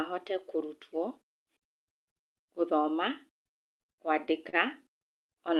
mahote kũrutwo gũthoma, kwandĩka ona